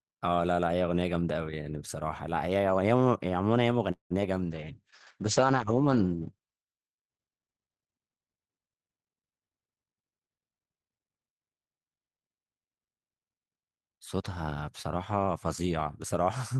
اه لا لا هي اغنيه جامده قوي يعني بصراحه لا هي هي هي عموما هي مغنيه جامده يعني بس انا عموما صوتها بصراحه فظيع بصراحه